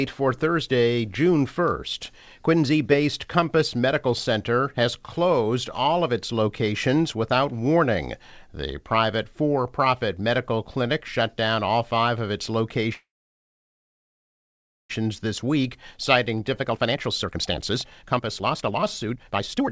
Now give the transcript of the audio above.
for Thursday, June 1st. Quincy based Compass Medical Center has closed all of its locations without warning. The private for profit medical clinic shut down all five of its locations this week, citing difficult financial circumstances. Compass lost a lawsuit by Steward